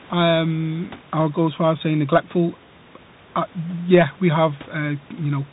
um, I'll go as far as saying neglectful. Uh, yeah, we have uh, you know